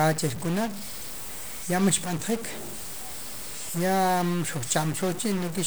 chirkunal ya mixb'antjik ya mixojchamb'xook chi' nu'j